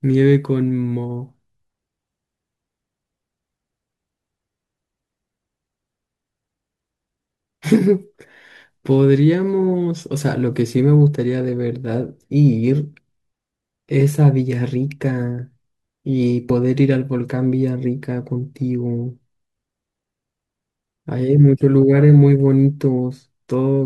nieve con moho. Podríamos, o sea, lo que sí me gustaría de verdad ir es a Villarrica y poder ir al volcán Villarrica contigo. Ahí hay muchos lugares muy bonitos, todo